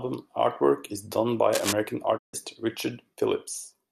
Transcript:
album artwork is done by American artist Richard Phillips.